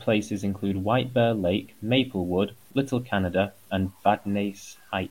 places include White Bear Lake, Maplewood, Little Canada, and Vadnais